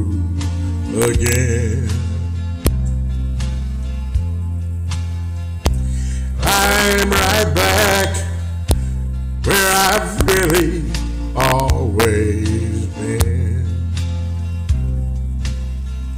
again. I'm right back where I've really always been.